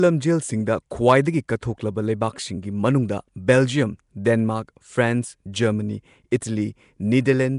ꯂꯝꯖꯦꯜꯁꯤꯡꯗ ꯈ꯭ꯋꯥꯏꯗꯒꯤ ꯀꯠꯊꯣꯛꯂꯕ ꯂꯩꯕꯥꯛꯁꯤꯡꯒꯤ ꯃꯅꯨꯡꯗ Belgium, Denmark, France, Germany, Italy, Netherland,